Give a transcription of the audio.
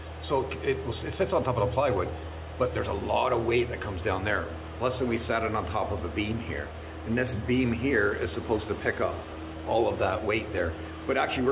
So it, it sits on top of the plywood, but there's a lot of weight that comes down there. Less than we sat it on top of the beam here. And this beam here is supposed to pick up all of that weight there. But actually, we're